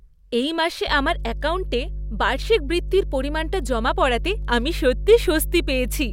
এই মাসে আমার অ্যাকাউন্টে বার্ষিক বৃত্তির পরিমাণটা জমা পড়াতে আমি সত্যিই স্বস্তি পেয়েছি।